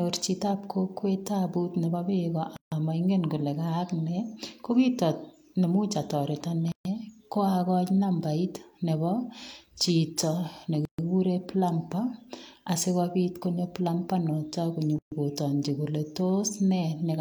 chitab kokwet tabut nebo beeko amaingen kole kayaak ne, ko kit ne much atoret ko agoi nambait nebo chito ne kigiren plumber asigopit konyo plumber noto konyogotongji kole tos ne